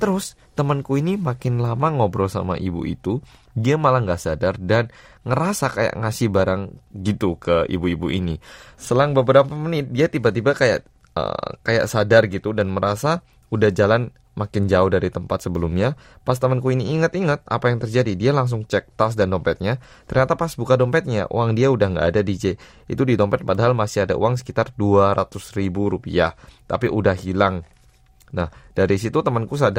terus temanku ini makin lama ngobrol sama ibu itu dia malah nggak sadar dan ngerasa kayak ngasih barang gitu ke ibu-ibu ini selang beberapa menit dia tiba-tiba kayak uh, kayak sadar gitu dan merasa udah jalan makin jauh dari tempat sebelumnya. Pas temanku ini inget-inget apa yang terjadi, dia langsung cek tas dan dompetnya. Ternyata pas buka dompetnya, uang dia udah nggak ada DJ. Itu di dompet padahal masih ada uang sekitar 200 ribu rupiah. Tapi udah hilang. Nah, dari situ temanku sadar